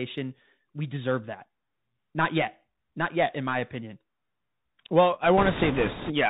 nation. We deserve that. Not yet. Not yet, in my opinion. Well, I want to say this. Yeah,